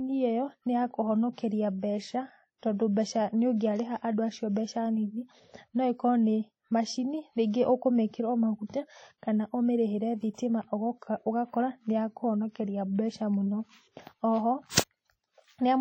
ĩyo nĩyakũhonokeria mbeca tondũ nĩũngĩarĩha andũ acio mbeca nini na ĩkorwo nĩ macini rĩngĩ ũkũmĩkĩra o maguta kana ũmĩrĩhĩre thitima ũgakora nĩyakũhonokeria mbeca mũno, oho rĩrĩa